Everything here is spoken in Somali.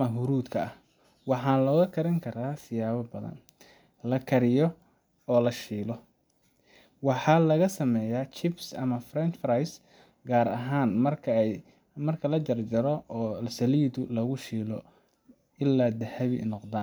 hurdi ah, waxaana loo karin karaa siyaabo badan: – La kariyo oo la shiilo : Waxaa laga sameeyaa chips ama french fries, gaar ahaan marka la jar jarro oo saliid lagu shiilo ilaa ay dahabi noqdaan.